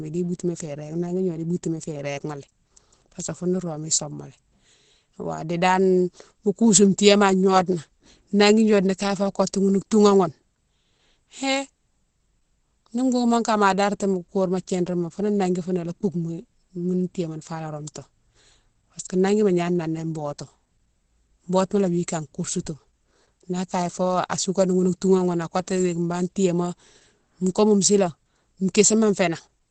idi boutouma fé réke, nangui gnode na boutouma fé rékema lé parce que foune rome isamalé. Wa di dane mo kousou tiyéma an gnode na nagui gnode na kaye fa kotou ghoune toughane ghoune hé ni boughoune mo kama ma dadi tini mo kourma thirine ma foune nangui foune ala pouke ghounou tiyé moune fo ala roumtoumi parce que nangui ma agna noné botou, botouma lé awi ka kousourtou na kaye fo asougani ghoune toughane ghoune akotou yiki bane tiyéma ukoboune silan, kisima fénan.